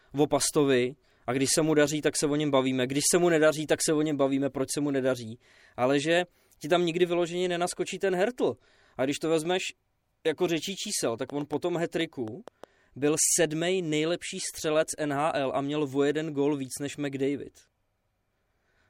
o Pastovi, a když se mu daří, tak se o něm bavíme. Když se mu nedaří, tak se o něm bavíme, proč se mu nedaří. Ale že ti tam nikdy vyloženě nenaskočí ten Hertl. A když to vezmeš jako řečí čísel, tak on po tom hetriku byl sedmý nejlepší střelec NHL a měl o jeden gol víc než McDavid.